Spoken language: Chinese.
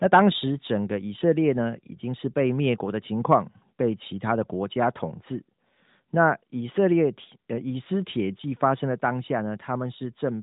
那当时整个以色列呢，已经是被灭国的情况，被其他的国家统治。那以色列铁呃以斯铁记发生的当下呢，他们是正